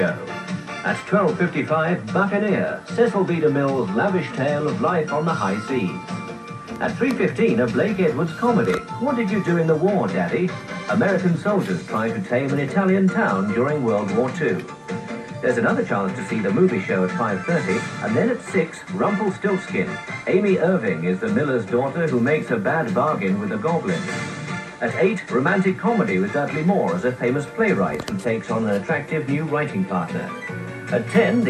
Show. At 12.55, Buccaneer, Cecil B. DeMille's lavish tale of life on the high seas. At 3.15, a Blake Edwards comedy. What did you do in the war, Daddy? American soldiers trying to tame an Italian town during World War II. There's another chance to see the movie show at 5.30, and then at 6, Rumpelstiltskin. Amy Irving is the miller's daughter who makes a bad bargain with a goblin. At 8, romantic comedy with Dudley Moore as a famous playwright who takes on an attractive new writing partner. At 10,